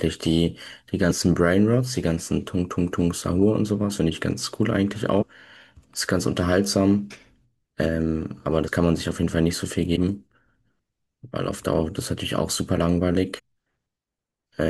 Die, die ganzen Brainrots, die ganzen Tung Tung Tung Sahur und sowas finde ich ganz cool eigentlich auch. Ist ganz unterhaltsam. Ähm, aber das kann man sich auf jeden Fall nicht so viel geben. Weil auf Dauer wird das natürlich auch super langweilig.